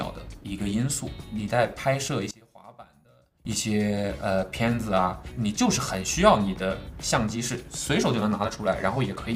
要的一个因素。你在拍摄一些滑板的一些呃片子啊，你就是很需要你的相机是随手就能拿得出来，然后也可